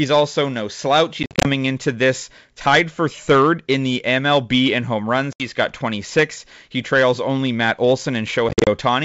He's also no slouch. He's coming into this tied for third in the MLB in home runs. He's got 26. He trails only Matt Olson and Shohei Ohtani,